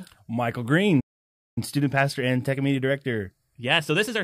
Michael Green, student pastor and tech and media director. Yeah, so this is our